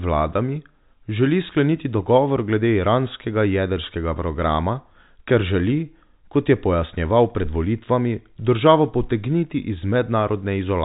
vladami želi skleniti dogovor glede iranskega jedrskega programa, ker želi, kot je pojasnjeval pred volitvami, državo potegniti iz mednarodne